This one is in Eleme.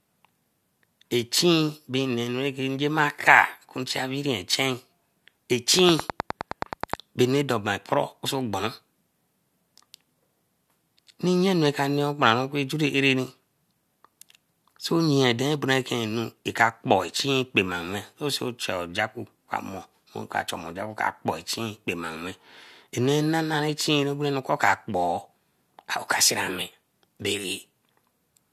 Achin be nanu rema jema nkaa rene achen. A chin bey anura dorma poroo gbonru re ne okparanwo ra ke jue arare. Soe dere eken anu eka kpoi kpemawen ojakpo amor, ojakpo ka kpoi chin kpomawen.